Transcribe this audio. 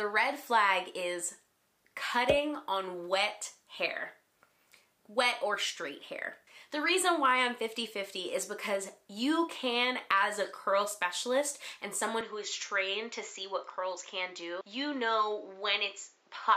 The red flag is cutting on wet hair, wet or straight hair. The reason why I'm 50-50 is because you can, as a curl specialist and someone who is trained to see what curls can do, you know when it's